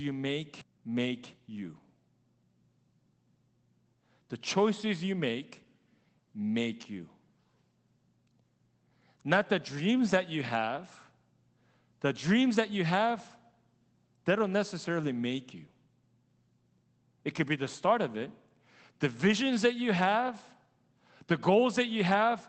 you make make you. The choices you make make you. Not the dreams that you have. The dreams that you have, they don't necessarily make you. It could be the start of it. The visions that you have, the goals that you have,